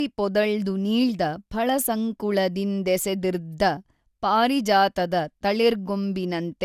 ಪೊದಳ್ದು ನೀೞ್ದ ಫಳಸಂಕುಳದಿಂದೆಸೆದಿರ್ದ್ದ ಪಾರಿಜಾತದ ತಳಿರ್ಗೊಂಬಿನನ್ತೆ